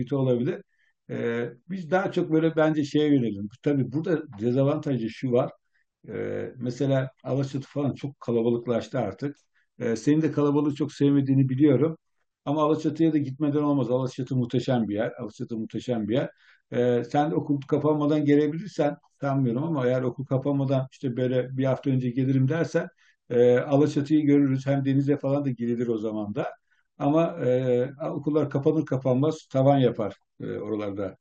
olabilir. Ee, biz daha çok böyle bence şeye yönelelim. Tabii burada dezavantajı şu var. Ee, mesela Alaçatı falan çok kalabalıklaştı artık. Ee, senin de kalabalığı çok sevmediğini biliyorum. Ama Alaçatı'ya da gitmeden olmaz. Alaçatı muhteşem bir yer. Alaçatı muhteşem bir yer. Ee, sen okul kapanmadan gelebilirsen sanmıyorum ama eğer okul kapanmadan işte böyle bir hafta önce gelirim dersen e, Alaçatı'yı görürüz. Hem denize falan da girilir o zaman da. Ama e, okullar kapanır kapanmaz tavan yapar e, oralarda